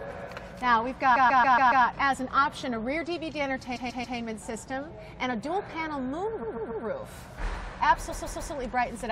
Now we've got as an option a rear DVD entertainment system and a dual panel moonroof. Absolutely brightens it